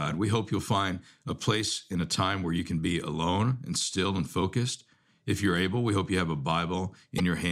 God. We hope you'll find a place in a time where you can be alone and still and focused. If you're able, we hope you have a Bible in your